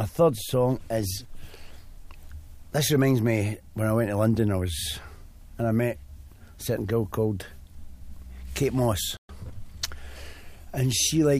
third song is. This reminds me when I went to London. I was and I met a certain girl called Kate Moss, and she liked